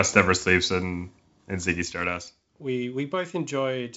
Rust Never Sleeps and and Ziggy Stardust. We we both enjoyed